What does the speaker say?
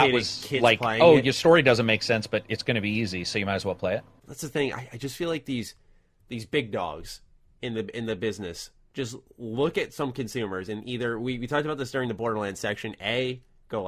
was like, oh, it? your story doesn't make sense, but it's going to be easy, so you might as well play it. That's the thing. I, I just feel like these these big dogs in the in the business just look at some consumers and either we, we talked about this during the Borderlands section. A go